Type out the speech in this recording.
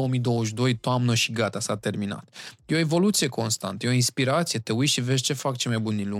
2022, toamnă și gata, s-a terminat. E o evoluție constantă, e o inspirație, te uiți și vezi ce fac cei mai buni din